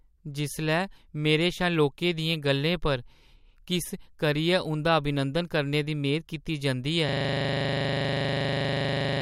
जिसलै मेरे शा लोकें दियें गʼल्लें पर किस करियै उंʼदा अभिवादन करने दी मेद कीती जंदी